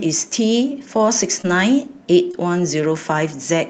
is T four six nine eight one zero five Z